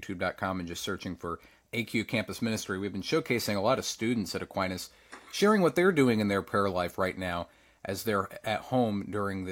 YouTube.com and just searching for AQ Campus Ministry. We've been showcasing a lot of students at Aquinas, sharing what they're doing in their prayer life right now as they're at home during